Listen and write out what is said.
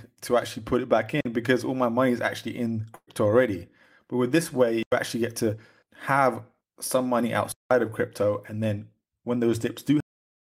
to actually put it back in because all my money is actually in crypto already. But with this way, you actually get to have some money outside of crypto. And then when those dips do